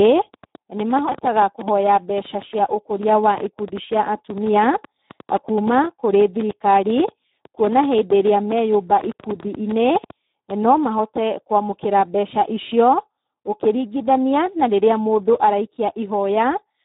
nĩ mahotaga kũhoya mbeca cia ũkũria wa ikundi cia atumia kuma kũrĩ thirikari, kuona hĩndĩ ĩrĩa meyũmba ikundi-inĩ, no mahote kwamũkĩra mbeca icio ũkĩringithania na rĩrĩa mũndũ araikia ihoya